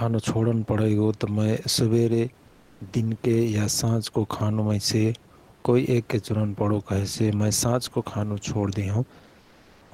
खानु छोडन पणैगोत मए सुबेरे, दिनके या सांझको खानु मैसे कोइ एकके चुनन पणो कहेसे मए सांझको खानु छोडदेहओं ।